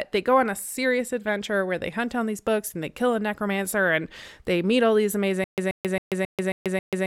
they go on a serious adventure where they hunt down these books and they kill a necromancer and they meet all these amazing